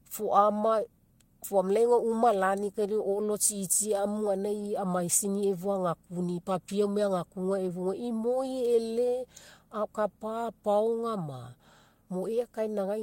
foama, lai aga uma alanii kai lai o'olo tsitsi amu gaina amaisini efua agakunii. Papie amai agakuga efua, imoi e'ele kapa apaoga ma mo e'a kainagai